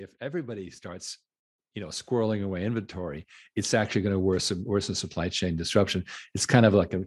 if everybody starts, you know, squirreling away inventory, it's actually going to worsen, worsen supply chain disruption. It's kind of like a